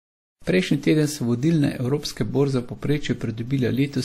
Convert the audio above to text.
Prejšnji teden so vodilne evropske borze v povprečju pridobile letos